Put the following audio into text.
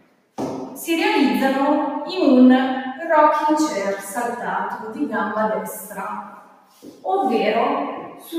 si realizzano in un rocking chair saltato di gamba destra, ovvero